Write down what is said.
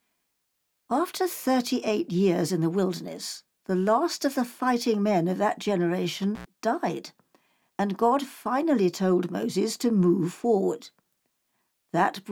After thirty eight years in the wilderness, the last of the fighting men of that generation died, and God finally told Moses to move forward. That